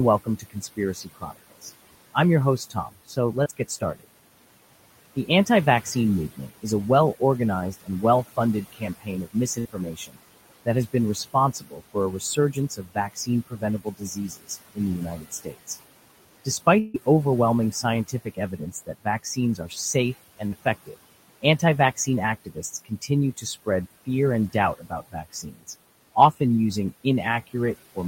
welcome to Conspiracy Chronicles. I'm your host, Tom, so let's get started. The anti vaccine movement is a well organized and well funded campaign of misinformation that has been responsible for a resurgence of vaccine preventable diseases in the United States. Despite the overwhelming scientific evidence that vaccines are safe and effective, anti vaccine activists continue to spread fear and doubt about vaccines often using inaccurate or